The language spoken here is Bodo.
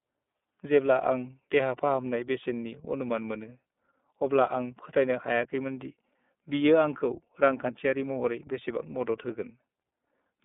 जेब्ला आं देहा फाहामनाय बेसेननि अनुमान मोनो, अब्ला आं फोथायनो हायाखैमोनदि बियो आंखौ रांखान्थियारि महरै बेसेबां मदद होगोन।